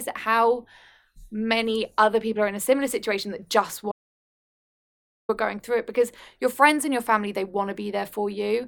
at how many other people are in a similar situation that just want are going through it because your friends and your family they want to be there for you